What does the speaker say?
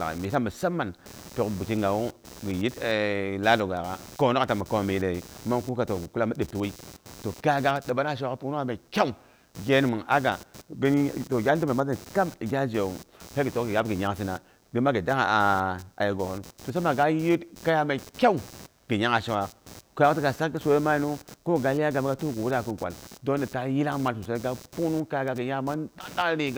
laghai mi yitsa musaman pyok buki nghawu giyit lalo ghank'gha konok gha ta mi kon miyitde mang kuka toh ghi kulaba mi dipti wui. Toh ka ya ghaak dibarangha kayagaak shok'gaak mai kyan. Gyen min a'ga toh gya adime mangzin gya zhiya sai ghi tok giyap gi nghansina, ghi dangha a yeghosin. To sukpang ga yit kaya mai kyau ghi nyangha shok'gaak koni ga sak ti soiyu ko ga tu ghi wura a' kin kwal, don ni taal yilanmal sosai, pungnungh kaya gaak gi nyangha mang dang dang